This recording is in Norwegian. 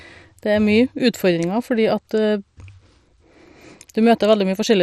Det er mye utfordringer, fordi at du møter veldig mye forskjellige